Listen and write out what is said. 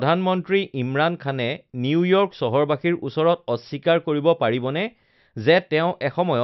প্ৰধানমন্ত্ৰী ইমৰান খানে নিউয়ৰ্ক চহৰবাসীৰ ওচৰত অস্বীকাৰ কৰিব পাৰিবনে যে তেওঁ এসময়ত